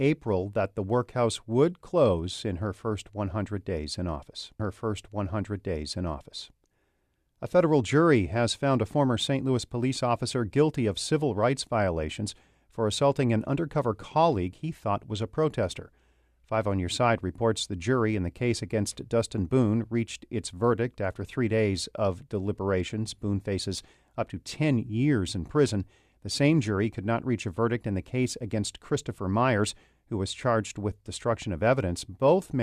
April that the workhouse would close in her first 100 days in office. A federal jury has found a former St. Louis police officer guilty of civil rights violations for assaulting an undercover colleague he thought was a protester. Five on Your Side reports the jury in the case against Dustin Boone reached its verdict after three days of deliberations. Boone faces up to 10 years in prison the same jury could not reach a verdict in the case against Christopher Myers, who was charged with destruction of evidence. Both